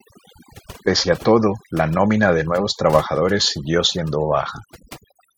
Pese a todo, la nómina de nuevos trabajadores siguió siendo baja.